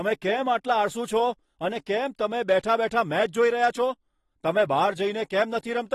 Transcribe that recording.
તમે કેમ આટલા આળસુ છો અને કેમ તમે બેઠા બેઠા મેચ જોઈ રહ્યા છો? તમે બહાર જઈને કેમ નથી